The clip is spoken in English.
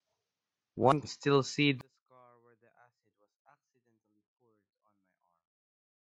One still see the scar where the acid was accidentally poured on my arm.